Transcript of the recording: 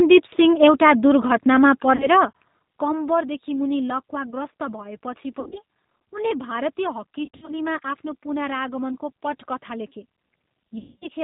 सिंह एउटा दुर्घटना परेर कम्मरदेखि मुनि लकवाग्रस्त भएपछि पनि उनले भारतीय हक्की टोलीमा आफ्नो पुनरागमनको पटकथा लेखे। देखेर